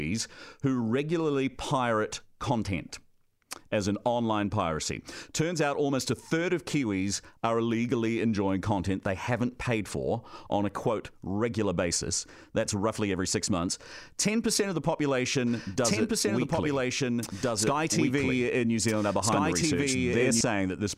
who regularly pirate content as an online piracy. Turns out almost a third of Kiwis are illegally enjoying content they haven't paid for on a quote regular basis. That's roughly every six months. 10% of the population does it weekly. Sky TV in New Zealand are behind the research. They're saying that this